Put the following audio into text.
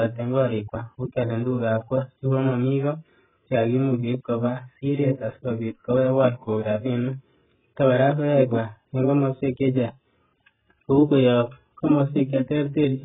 kotoreten korikwak kou kyalen tugukab kot chekomomii koo asikeib kobaa siret asikobit kewal koik rapinik niton kora koyoe kobwa en komoswek chechang kou koyob komoswek cheterterchin